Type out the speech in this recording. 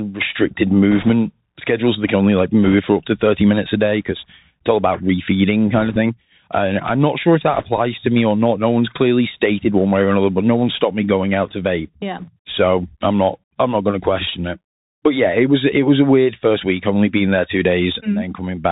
restricted movement schedule, so they can only like move for up to thirty minutes a day because it's all about refeeding kind of thing. And I'm not sure if that applies to me or not. No one's clearly stated one way or another, but no one stopped me going out to vape. Yeah. So I'm not I'm not going to question it. But yeah, it was it was a weird first week. Only being there two days mm. and then coming